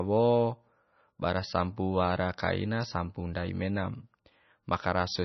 karawo wara sampu wara kai na sampu ndai menam ma karaso